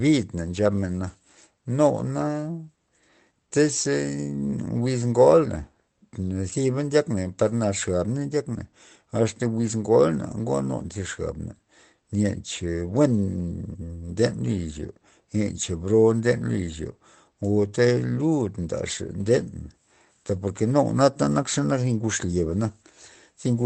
bid men nchab mena nu jwa'na, tyz e wiz ngola na ziba ndyakna na xabna ndiakna asta wiz ngolna ngoanun thi xabna len che buen nden lo izyo, len cho bro nden lo izyo o ta lud ndaxa nden por ke nu jwa'na ta nakxa zanak thi ngud xlyeba zi ngud